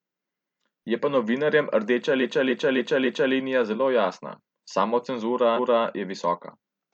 Je pa novinarjem rdeča linija zelo jasna, samocenzura je visoka.